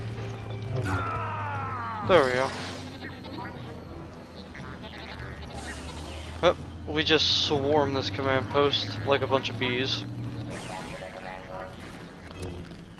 There we go. we just swarm this command post like a bunch of bees.